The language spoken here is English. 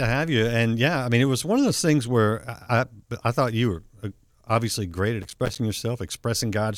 to have you. And yeah, I mean, it was one of those things where I I thought you were uh, obviously great at expressing yourself, expressing God's